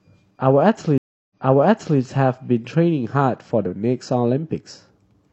our athletes have been training hard for the next Olympics